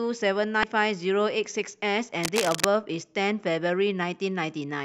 seven nine five zero eight six S and date of birth is ten February nineteen ninety nine